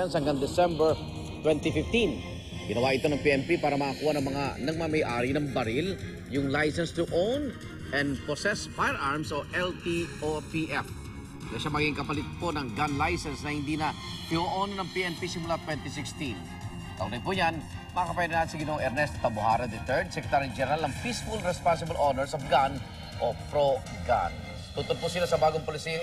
hanggang December 2015. Ginawa ito ng PNP para makakuha ng mga nagmamay-ari ng baril yung license to own and possess firearms o LTOPF. Na siya maging kapalit po ng gun license na hindi na i-own ng PNP simula 2016. Kaugnay po yan, makapayanahan si Ginoong Ernesto Tabuhara III, Secretary General ng Peaceful Responsible Owners of Gun o Pro-Gun. Tutol po sila sa bagong polisiyang